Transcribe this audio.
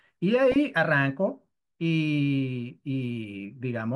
Y de ahí arranco y, y, digamos,